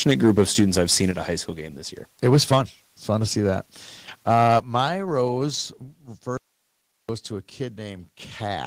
group of students I've seen at a high school game this year. It was fun. It's fun to see that. Uh, my rose, first goes to a kid named Cash.